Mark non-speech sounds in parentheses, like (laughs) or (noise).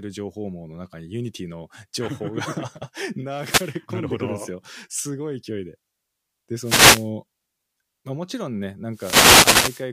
情報網の中に Unity の情報が (laughs) 流れ込んでるんですよ。すごい勢いで。で、その、まあもちろんね、なんか、あ、毎回